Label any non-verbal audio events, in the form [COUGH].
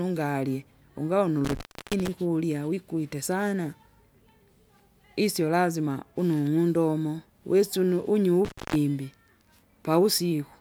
ungalye, [NOISE] ungaona kulya wikwite sana, [NOISE] isyo lazima unung'u undomo, wisu unu- unyu ukimbi, [NOISE] pawusiku,